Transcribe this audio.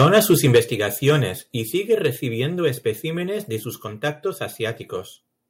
sus investigaciones, y sigue recibiendo especímenes de sus contactos asiáticos.